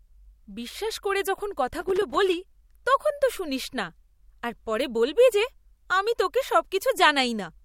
বিশ্বাস করে যখন কথাগুলো বলি তখন তো শুনিস না, আর পরে বলবি যে আমি তোকে সবকিছু জানাই না।